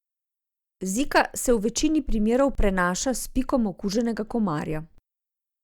Zika se v večini primerov prenaša s pikom okuženega komarja.